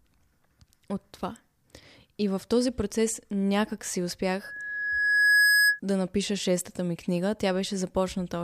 от това. И в този процес някак си успях да напиша шестата ми книга. Тя беше започната